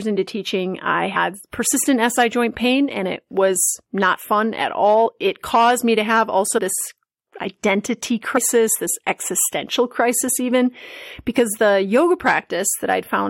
into teaching, I had persistent SI joint pain and it was not fun at all. It caused me to have also this identity crisis, this existential crisis, even because the yoga practice that I'd found